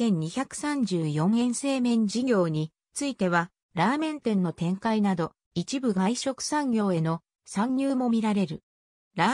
8234円製麺事業については、ラーメン店の展開など、一部外食産業への参入も見られる。ラ